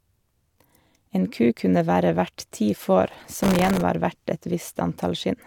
En ku kunne være verd ti får , som igjen var verdt et visst antall skinn.